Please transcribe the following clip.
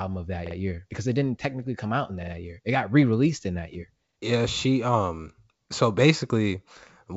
album of that year because it didn't technically come out in that year. It got re released in that year. Yeah, she, um, so basically, one